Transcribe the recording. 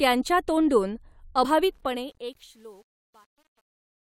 त्यांच्या तोंडून अभावितपणे एक श्लोक बाहेर पडला.